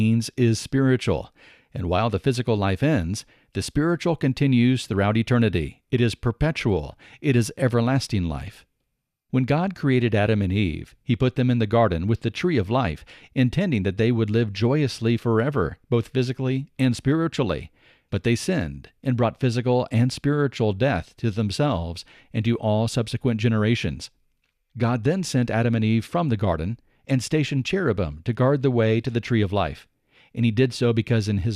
beings is spiritual. And while the physical life ends, the spiritual continues throughout eternity. It is perpetual, it is everlasting life. When God created Adam and Eve, he put them in the garden with the tree of life, intending that they would live joyously forever, both physically and spiritually. But they sinned and brought physical and spiritual death to themselves and to all subsequent generations. God then sent Adam and Eve from the garden and stationed cherubim to guard the way to the tree of life. And he did so because, in his